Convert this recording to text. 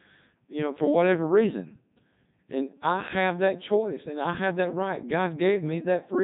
you know, for whatever reason. And I have that choice and I have that right. God gave me that free